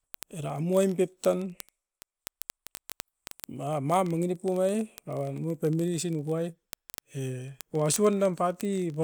era muain pep tan manga ma mangi nip pun nai, a nuaip pemiri sin ukuai e o asuan dam party